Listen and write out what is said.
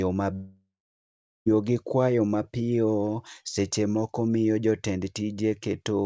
Tiyo gi kwayo mapiyo seche moko miyo jotend tije keto